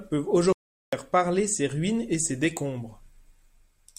peuvent aujourd'hui faire parler ces ruines et ces décombres.